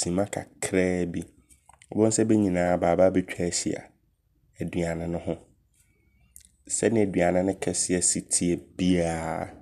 sema kakraa bi behu sɛ bɛyina bɛ aba abɛtwa ahyia aduane ne ho. Sɛneɛ aduane ne kɛseɛ si teɛ biaa,